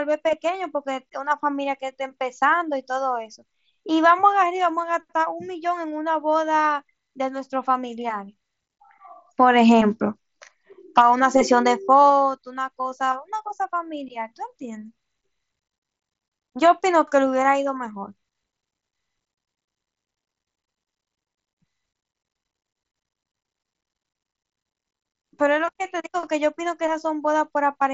vez pequeño porque es una familia que está empezando y todo eso. Y vamos a gastar, vamos a gastar un millón en una boda de nuestros familiares, por ejemplo, para una sesión de fotos, una cosa, una cosa familiar, ¿tú entiendes? Yo opino que le hubiera ido mejor. Pero es lo que te digo, que yo opino que esas son bodas por aparentar.